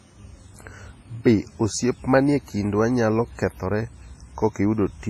Be osiep manie kindwa nyalo kethore kokiyudo